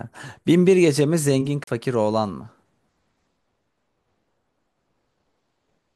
Bin bir gece mi zengin fakir oğlan mı?